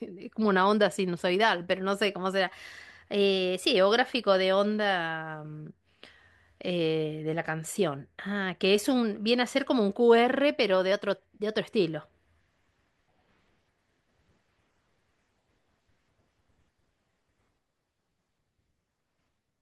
es como una onda sinusoidal, pero no sé cómo será. Eh, sí, o gráfico de onda mm, eh, de la canción. Ah, que es un, viene a ser como un Q R, pero de otro, de otro estilo.